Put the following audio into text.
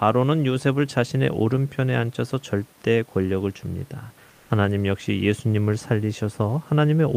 바로는 요셉을 자신의 오른편에 앉혀서 절대 권력을 줍니다. 하나님 역시 예수님을 살리셔서 하나님의